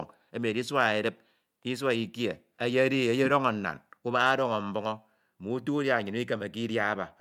emi edide Isua edip, Isua Ikie eyedi e, eyedọñọ nnan ubak ọdọñọ mbuñọ, mme uto udia oro nnyin mikemete Idia aba